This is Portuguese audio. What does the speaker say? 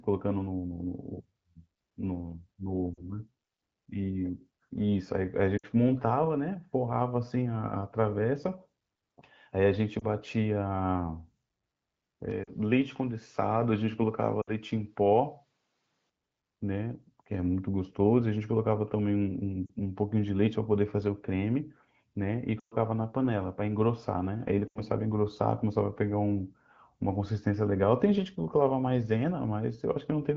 colocando no, no, no, no ovo, né? E e isso aí a gente montava, né, forrava assim a a travessa Aí a gente batia é, leite condensado, a gente colocava leite em pó, né? Que é muito gostoso. E a gente colocava também um, um, um pouquinho de leite para poder fazer o creme, né? E colocava na panela para engrossar, né? Aí ele começava a engrossar, começava a pegar um, uma consistência legal. Tem gente que colocava maisena, mas eu acho que não tem